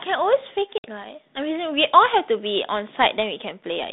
can always fake right I mean we all have to be on site then we can play ah is